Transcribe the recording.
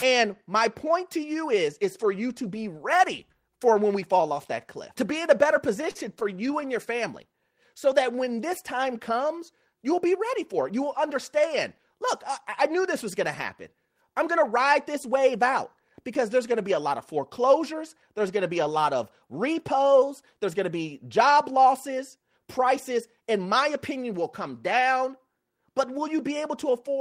And my point to you is, is for you to be ready for when we fall off that cliff, to be in a better position for you and your family, so that when this time comes, you'll be ready for it. You will understand. Look, I, I knew this was going to happen. I'm going to ride this wave out because there's going to be a lot of foreclosures, there's going to be a lot of repos, there's going to be job losses, prices, in my opinion, will come down. But will you be able to afford